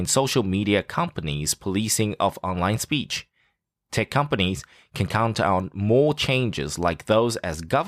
social media companies' policing of online speech. Tech companies can count on more changes like those as government